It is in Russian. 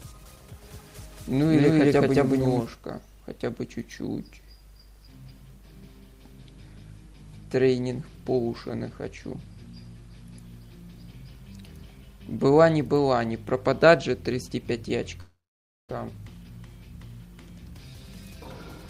Ну или хотя бы немножко. Хотя бы чуть-чуть. тренинг по уши хочу. Была не была, не пропадать же 35 очкам.